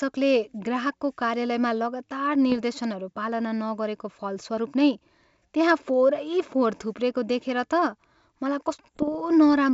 ग्राहकको कार्यालयमा लगातार निर्देशनहरू पालना नगरेको फलस्वरूप नै त्यहाँ फोहोरै फोहोर थुप्रिएको देखेर त मलाई कस्तो नराम्रो